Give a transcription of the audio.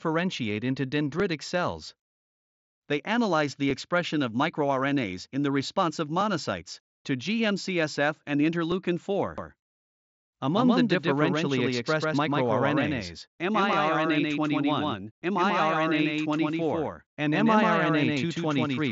differentiate into dendritic cells. They analyzed the expression of microRNAs in the response of monocytes to GM-CSF and interleukin 4. Among the differentially expressed microRNAs, miRNA21, miRNA24, and miRNA223